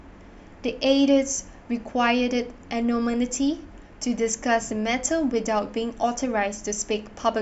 the aides requested anonymity to discuss the matter without be authorised to speak